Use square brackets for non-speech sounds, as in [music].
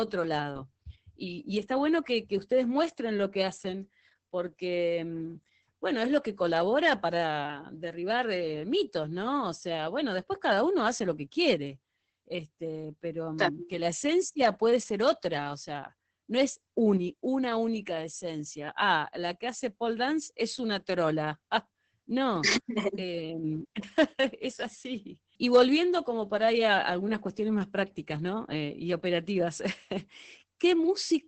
otro lado. Y, está bueno que, ustedes muestren lo que hacen, porque, mm, bueno, es lo que colabora para derribar eh, mitos, ¿no? O sea, bueno, después cada uno hace lo que quiere, este, pero mm, que la esencia puede ser otra, o sea, no es uni, una única esencia. Ah, la que hace pole dance es una trola. Ah, no, [laughs] em, [laughs] es así. Y volviendo como para ahí a algunas cuestiones más prácticas, ¿no? Eh, y operativas. [laughs] ¿Qué música